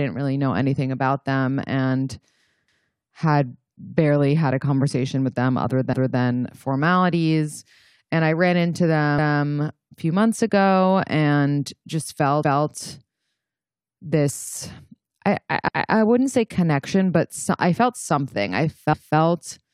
didn't really know anything about them and had barely had a conversation with them other than formalities. And I ran into them a few months ago and just felt this I, I wouldn't say connection, but so, I felt something. I felt